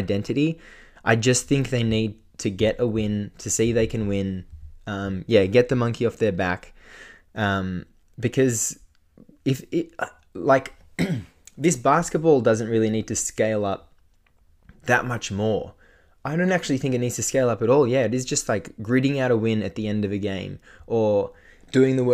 identity. I just think they need to get a win to see they can win. Um, yeah, get the monkey off their back um, because if it like this basketball doesn't really need to scale up that much more. I don't actually think it needs to scale up at all. Yeah, it is just like gritting out a win at the end of a game or doing the